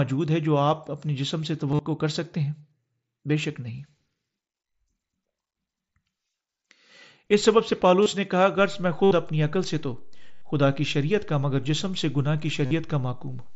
موجود ہے جو آپ اپنے جسم سے توقع کر سکتے ہیں بے شک نہیں اس سبب سے پالوس نے کہا غرض میں خود اپنی عقل سے تو خدا کی شریعت کا مگر جسم سے گناہ کی شریعت کا معقوم